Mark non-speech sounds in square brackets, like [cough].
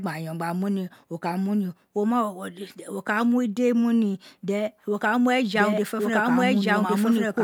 you gba mu ni no ka mu ni [hesitation] wo ka a mu ide mu ni then wo ka a mueja unu dede fenefene wo ka a mu ni, wo ma mu ni kuro,